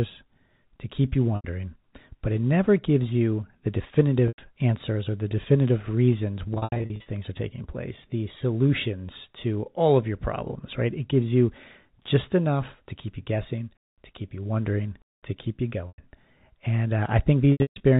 to keep you wondering, but it never gives you the definitive answers or the definitive reasons why these things are taking place, the solutions to all of your problems, right? It gives you just enough to keep you guessing, to keep you wondering, to keep you going. And uh, I think these experiences